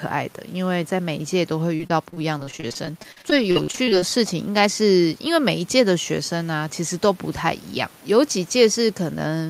爱的，因为在每一届都会遇到不一样的学生。最有趣的事情应该是，因为每一届的学生呢，其实都不太一样。有几届是可能